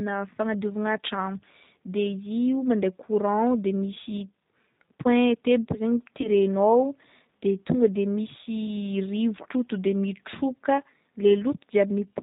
amina fagnadiovagna tragno, de izy io mande courant o de misy point teboka zegny tirenao de tonga de misy rivotro to'de mitroka le loto jiaby